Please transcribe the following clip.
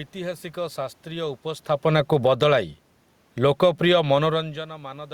ଐତିହାସିକ ଶାସ୍ତ୍ରୀୟ ଉପସ୍ଥାପନାକୁ ବଦଳାଇ ଲୋକପ୍ରିୟ ମନୋରଞ୍ଜନ